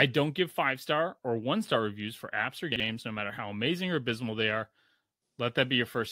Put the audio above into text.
don't give five star or one star reviews for apps or games, no matter how amazing or abysmal they are. Let that be your first